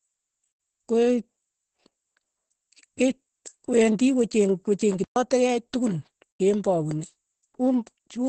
ko it wendi kocheng- kochengchikonetei tukun kembouni, um-